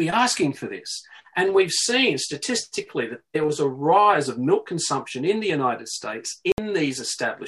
be asking for this. And we've seen statistically that there was a rise of milk consumption in the United States in these establishments,